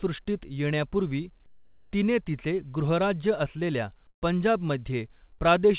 येण्यापूर्वी तिने तिचे गृहराज्य असलेल्या पंजाबमध्ये प्रादेशिक